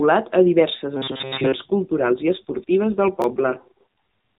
vinculat a diverses associacions culturals i esportives del poble.